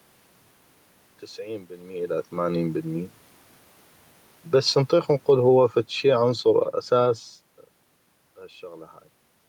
90 بالمي إلى 80 بالمي بس نطيق نقول هو فدشي عنصر اساس بهالشغله هاي